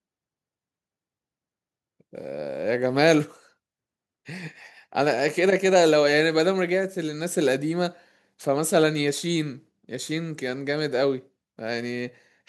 آه يا جمال انا كده كده لو يعني ما دام رجعت للناس القديمه فمثلا ياشين ياشين كان جامد قوي يعني